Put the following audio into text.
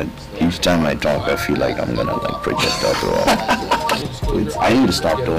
I, each time I talk, I feel like I'm gonna like projectile throw up. I need to stop doing